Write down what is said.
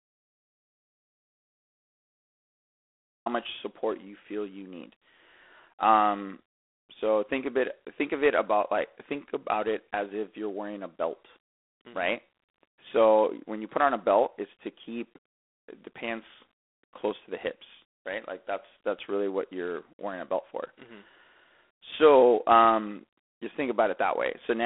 much support you feel you need. Um, so think a bit, think of it about like think about it as if you're wearing a belt, mm-hmm. right? So when you put on a belt, it's to keep the pants close to the hips, right? Like that's that's really what you're wearing a belt for. Mm-hmm. So um, just think about it that way. So